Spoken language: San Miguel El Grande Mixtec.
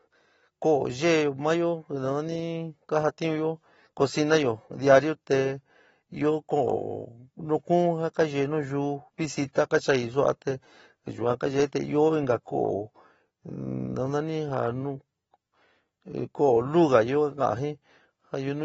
koo yee mayo jo nani kajotionyo cocina yo diario te io koo no kuu ja yee nayuu visila kanchii sua te yua kayeei, te io inka koo nanoni ia koo luuga io kakaa jii ja nuu